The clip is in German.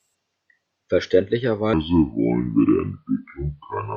Verständlicherweise wollen wir der Entwicklung keinerlei